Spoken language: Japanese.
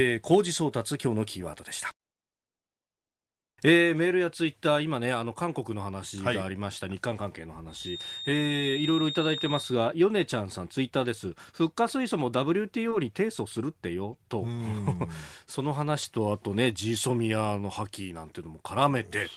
ー、工事送達今日のキーワードでした。えー、メールやツイッター、今ね、あの、韓国の話がありました、はい、日韓関係の話、えー、いろいろいただいてますが、ヨネちゃんさん、ツイッターです。復活水素も WTO に提訴するってよ、と。その話と、あとね、ジーソミアの破棄なんていうのも絡めて、